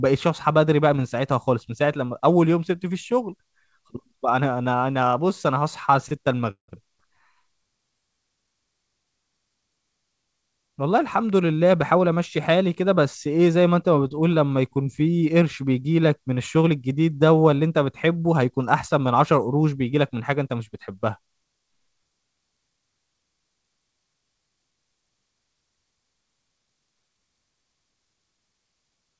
بقيت اصحى بدري بقى من ساعتها خالص من ساعه لما اول يوم سبت فيه الشغل بقى انا انا انا بص انا هصحى 6 المغرب والله الحمد لله بحاول امشي حالي كده بس ايه زي ما انت ما بتقول لما يكون في قرش بيجيلك من الشغل الجديد ده هو اللي انت بتحبه هيكون احسن من 10 قروش بيجيلك من حاجة انت مش بتحبها